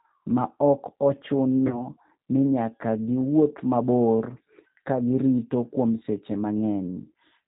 maok ochuno ni nyaka giwuoth mabor, ka girito kuom seche mang'eny.